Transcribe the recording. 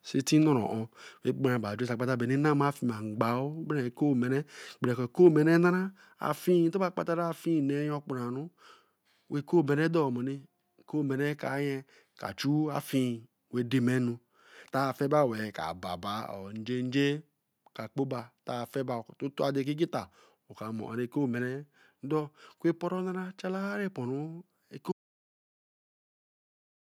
Si-i-ti nnara-ɔ̄-ɔ̄ wɛ kpara bā-ejuɛ osa akpata; bɛ enu ena mma fima mgba-o bara koo-mɛrɛ. Gbere kɔ koo-mɛrɛ n na ra, a-fii ɛdɔ̄ bɔ̄ akpata nɛ a-fii nɛ-a okpara-ru, wɛ koo-mɛrɛ dɔ̄ ɔ̄-ɔ̄ mɔ̄ni, koo-mɛrɛ ka-nye ka chu a-fii wɛ dɛ̄ma enu. Nte afɛ̄ ba wɛ-ɛ, eka ba ba-a or njeje eke kpo-ba, ntɛ afɛ ba-a ntɛ adɛ ki gɛta, oka mɔ̄ ɔ-ɔn rɛ koo-mɛrɛ dɔ̄. Oku ɛpɔ̄rɔ̄ nna-ra cha-laa-ri ɛpɔ̄ru e-koo-mɛ̄rɛ̄ Mgba-o